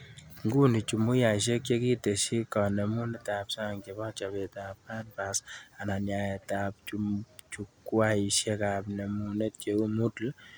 Nguni, jumuiyaishek chekitesyi, kanemunetab sang cheu chabetab Canvas anan yateab Jukwaishekab nemunet cheu